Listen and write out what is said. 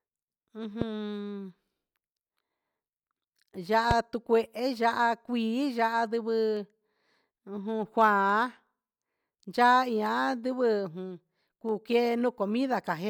ujun yaha tu cuehe yaha cuii yaha ndivɨ yaha cuaan yaha ia andivɨ jun cuu un quee nuun comida ca